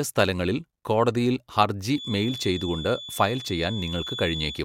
സ്ഥലങ്ങളിൽ, കോടതിയിൽ ഹർജി മെയിൽ ചെയ്തുകൊണ്ട് ഫയൽ ചെയ്യാൻ നിങ്ങൾക്ക് കഴിഞ്ഞേക്കും.